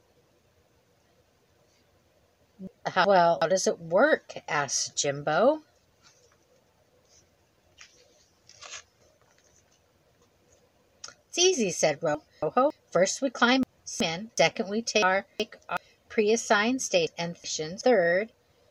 Well, how does it work? asked Jimbo. It's easy, said Rojo. First, we climb in. Second, we take our pre-assigned stations. And third,